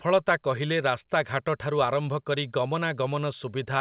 ସଫଳତା କହିଲେ ରାସ୍ତା ଘାଟଠାରୁ ଆରମ୍ଭ କରି ଗମନା ଗମନ ସୁବିଧା